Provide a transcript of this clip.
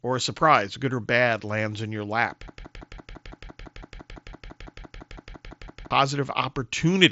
or a surprise, good or bad, lands in your lap. positive opportunity.